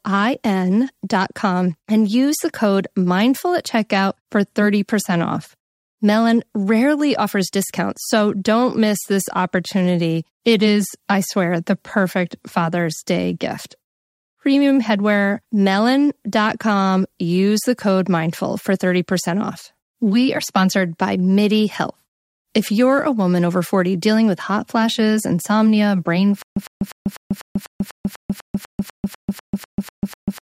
I N.com, and use the code MINDFUL at checkout for 30% off. Melin rarely offers discounts, so don't miss this opportunity. It is, I swear, the perfect Father's Day gift premium headwear, melin.com. Use the code mindful for 30% off. We are sponsored by MIDI Health. If you're a woman over 40 dealing with hot flashes, insomnia, brain